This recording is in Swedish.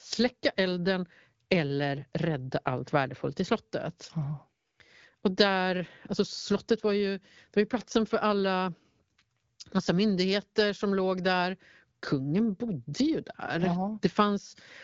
släcka elden eller rädda allt värdefullt i slottet? Ja. Och där, alltså slottet var ju, det var ju platsen för alla massa myndigheter som låg där. Kungen bodde ju där. Jaha. Det fanns